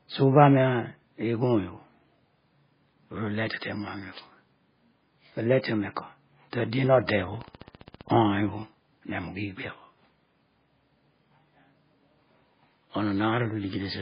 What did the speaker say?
subham eghorl obho uruleti tewuami obho wetuim eko? Tadiel to debho, onyobho memugh igbia bho onon aar olo udighidio